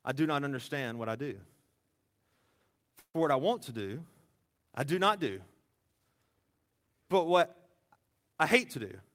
I do not understand what I do. For what I want to do, I do not do. But what I hate to do,